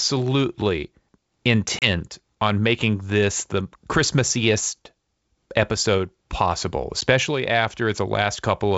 absolutely intent on making this the Christmassiest episode possible, especially after the last couple